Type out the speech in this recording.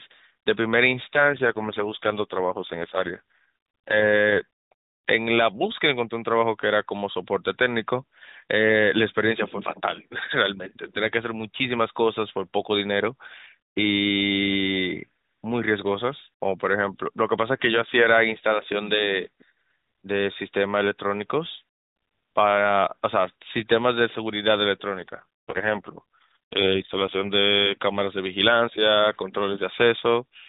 de primera instancia comencé buscando trabajos en esa área. Eh, en la búsqueda encontré un trabajo que era como soporte técnico. Eh, la experiencia fue fatal, realmente. Tenía que hacer muchísimas cosas por poco dinero y muy riesgosas, como por ejemplo, lo que pasa es que yo hacía era instalación de de sistemas electrónicos para, o sea, sistemas de seguridad electrónica, por ejemplo, eh, instalación de cámaras de vigilancia, controles de acceso,